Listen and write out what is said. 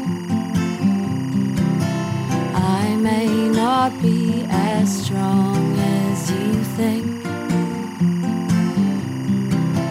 I may not be as strong as you think.